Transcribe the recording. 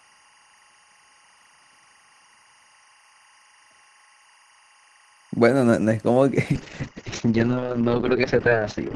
Bueno, no, no es como que yo no, no creo que sea tan así,